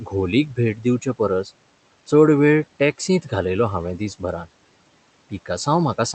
घोलीक भेट दिवचेपरस चड वेळ टॅक्सींत घालयलो हांवें दीसभरांत. पिकासांव म्हाका